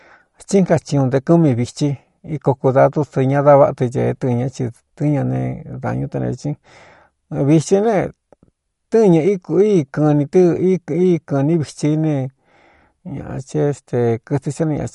xtsíꞌn kachiñu nte kú mi vitsí íkoo kudadú dɨ ña da váꞌa tɨ ñēé tɨnñɨ ci tɨñɨ ne dāñú tɨnevīcín vitsi ne tɨ́n ñɨ íkū íi kɨnī tɨ́ í kɨ̄ɨní vichi ne ñaa chinéste kɨtɨ sá ni ñaaɨ